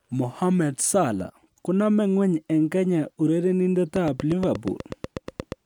Mohammed Salah: Konome ng'weny en Kenya urerenindetab Liverpool